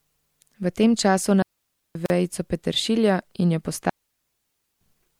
V tem času vejico peteršilja in jo postavite